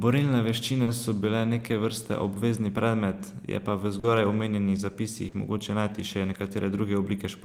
Borilne veščine so bile neke vrste obvezni predmet, je pa v zgoraj omenjenih zapisih, mogoče najti še nekatere druge oblike